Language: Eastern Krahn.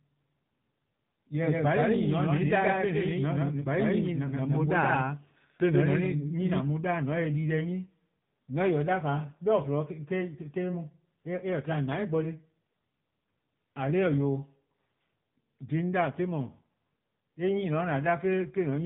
'o. 'nyne :an mu-a 'da :mor :on se-eh 'di-deh 'nyi :mor :on ta-ih 'da 'de :dha :or :flon-a dih 'de eh mu, eh :to :on :dou'+ bo :neheh', :eh :korn dhih 'o :eh? Dhih 'on 'da 'o me-: 'dhu, eh 'nyne :an 'da-a' 'de :an